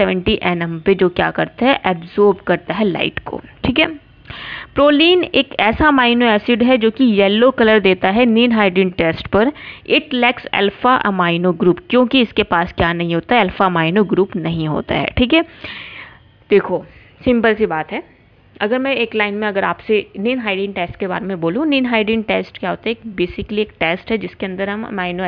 seventy N पे जो क्या करता है एब्जॉर्ब करता है लाइट को ठीक है प्रोलीन एक ऐसा अमाइनो एसिड है जो कि येलो कलर देता है नीन हाइड्रीन टेस्ट पर it lacks alpha amino group क्योंकि इसके पास क्या नहीं होता अल्फ़ा अमाइनो ग्रुप नहीं होता है ठीक है देखो सिंपल सी बात है अगर मैं एक लाइन में अगर आपसे नीन हाइड्रीन टेस्ट के बारे में बोलूँ नीन हाइड्रीन टेस्ट क्या होता है एक बेसिकली एक टेस्ट है जिसके अंदर हम अमाइनो